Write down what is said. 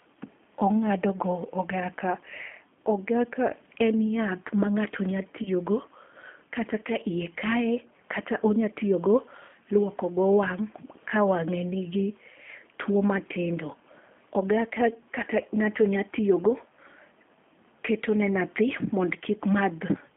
ong'ado go ogaka . Ogaka en yath ma ng'ato nya tiyo go kata ka iye kaye kata onya tiyo go luoko go wang' ka wang'e nigi tuo matindo. Ogaka kato ng'ato nya tiyo go keto ne nyathi mondo kik madh